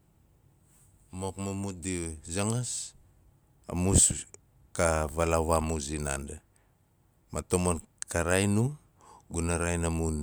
mok mumut dia zangas, a mus ka vaalaau vaamu zin naandi ma tamon ka raain nu, guna raain a mun